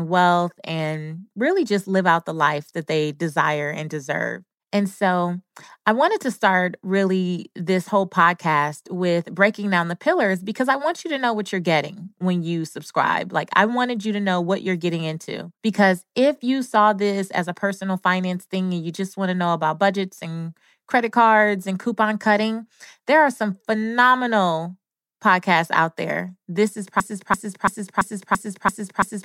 wealth and really just live out the life that they desire and deserve. And so I wanted to start really this whole podcast with breaking down the pillars because I want you to know what you're getting when you subscribe. Like, I wanted you to know what you're getting into because if you saw this as a personal finance thing and you just want to know about budgets and credit cards and coupon cutting, there are some phenomenal podcasts out there. This is probably